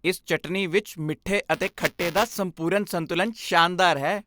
ਇਸ ਚਟਨੀ ਵਿੱਚ ਮਿੱਠੇ ਅਤੇ ਖੱਟੇ ਦਾ ਸੰਪੂਰਨ ਸੰਤੁਲਨ ਸ਼ਾਨਦਾਰ ਹੈ।